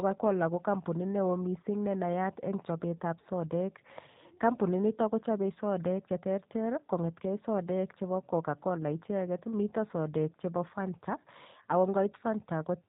coca-cola ko kampunit neo mising' nenayat eng' chobetab sodek kampunito kochobei sodek cheterter kong'etgei sodek chebo coca-cola icheget mito sodek chebo Fanta ako ngoit Fanta